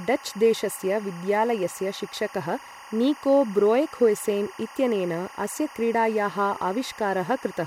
डच् देशस्य विद्यालयस्य शिक्षकः निको ब्रोएखुयसेन् इत्यनेन अस्य क्रीडायाः आविष्कारः कृतः ।